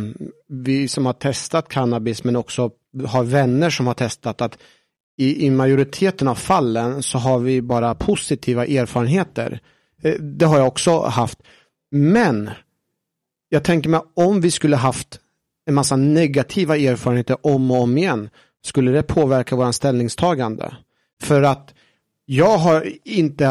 vi som har testat cannabis men också har vänner som har testat att i, i majoriteten av fallen så har vi bara positiva erfarenheter. Eh, det har jag också haft. Men jag tänker mig om vi skulle haft en massa negativa erfarenheter om och om igen, skulle det påverka våran ställningstagande? För att jag har inte